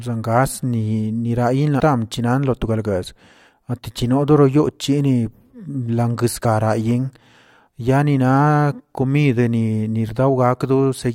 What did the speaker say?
bzan gasni nirayi lantam chinan lotolbegusch matichino doroꞌyoo chini langas karayen, yanina kimidni nirdawakdo